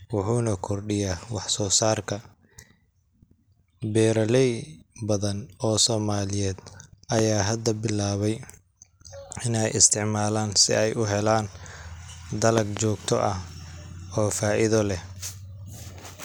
wuxuuna kordhiyaa wax-soosaarka. Beeraley badan oo Soomaaliyeed ayaa hadda bilaabay inay isticmaalaan si ay u helaan dalag joogto ah oo faa’iido leh